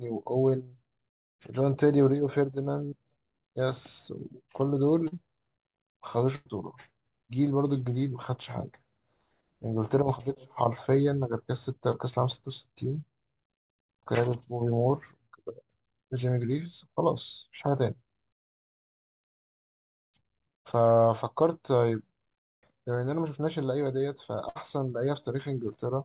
واوين وجون تيري وريو فيرديناند يس كل دول ما خدوش بطولة جيل برضو الجديد ما خدش حاجة انجلترا ما خدتش حرفيا غير كاس ستة كاس العالم 66 قيادة بوبي مور جيمي جريفز خلاص مش حاجة تاني ففكرت طيب بما اننا ما شفناش اللعيبة ديت فأحسن لعيبة في تاريخ انجلترا